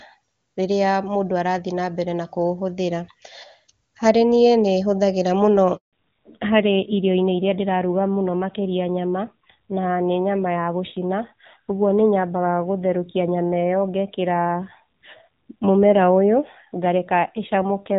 rĩrĩa mũndũ arathiĩ na mbere na kũũhũthĩra. Harĩ niĩ nĩhũthagĩra mũno harĩ irio-inĩ iria ndĩraruga mũno makĩria nyama na nĩ nyama ya gũcina, ũguo nĩ nyambaga gũtherũkia nyama ĩyo ngekĩra mũmera ũyũ, ngareka ũcamũke